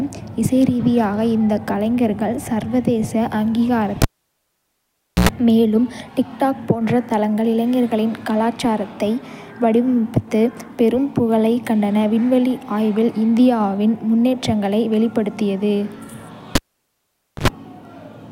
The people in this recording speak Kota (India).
இசை ரீதியாக. இந்திய கலைஞர்கள் சர்வதேச அங்கீகாரத்தைப் மேலும் TikTok போன்ற தளங்கள் இளைஞர்களின் கலாச்சாரத்தை வடிவமைத்து பெரும் புகழைக் கண்டன. விண்வெளி ஆய்வில் இந்தியாவின் முன்னேற்றங்களை வெளிப்படுத்தியது.